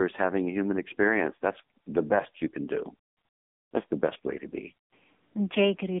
having a human experience. That's the best you can do. That's the best way to be. Jai Guru